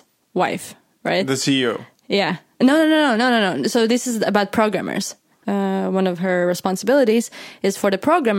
wife, right? The CEO. Yeah. No, no, no, no, no, no, no. So this is about programmers. Uh, one of her responsibilities is for the programmers